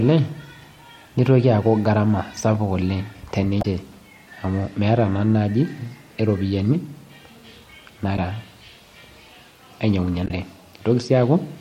oleng, nitoki aku gharama sapuk oleng teninche amu meeta naa naji iropiyiani, nagira ainyang'unye enaare. Nitoki si aku,